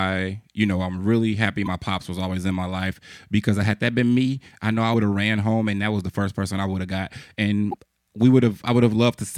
why, you know, I'm really happy my pops was always in my life because I had that been me, I know I would have ran home and that was the first person I would have got. And we would have I would have loved to